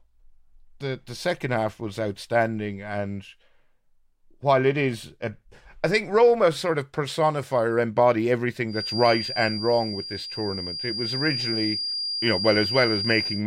the, the second half was outstanding. And while it is, a, I think Roma sort of personify or embody everything that's right and wrong with this tournament. It was originally, you know, well, as well as making